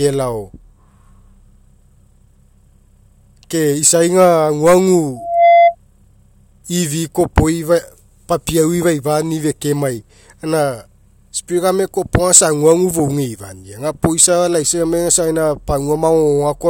fekelao. Ke isai aga aguagu kopoi fai papiaui fafanii fekemai gaina sprigga mek kapoga aga isa aguagu fouga eifa gapuo isa laisa emai aga isa pagua magogoga koa